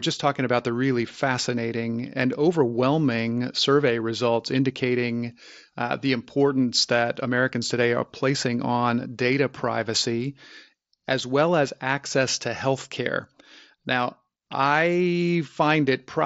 just talking about the really fascinating and overwhelming survey results indicating uh, the importance that Americans today are placing on data privacy as well as access to health care. Now, I find it